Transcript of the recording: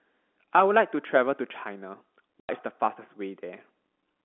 I would like to travel to China what is the fastest way there